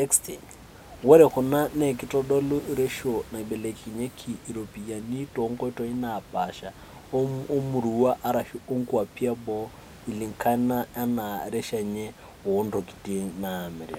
exchange ore kuna naa ekeitodolu ereshio naibelekinyeji iropiyiani to nkoitoi napaasha omurrua arashu nkwapi eboo kulingana enaa reshio enye oo ntokitin naata.